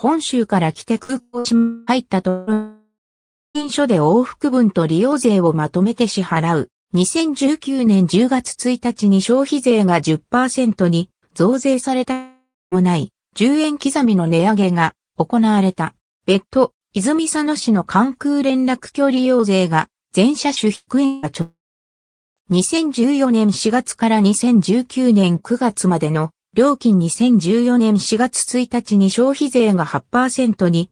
本州から来て空港島入ったところ金所で往復分と利用税をまとめて支払う。2019年10月1日に消費税が10%に増税された伴い、10円刻みの値上げが行われた。別途、泉佐野市の関空連絡距離用税が全車種100円が徴2014年4月から2019年9月までの料金2014年4月1日に消費税が8%に